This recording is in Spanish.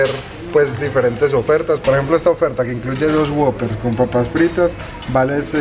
pues diferentes ofertas. Por ejemplo, esta oferta que incluye dos Whoppers con papas fritas vale